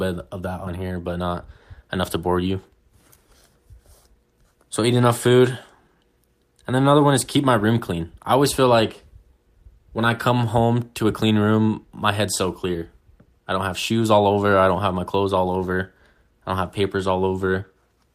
bit of that on here, but not enough to bore you. So eat enough food. And then another one is keep my room clean. I always feel like when I come home to a clean room, my head's so clear. I don't have shoes all over, I don't have my clothes all over, I don't have papers all over.